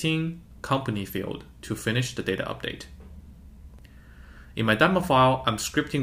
company field to finish the data update. In my demo file, I'm scripting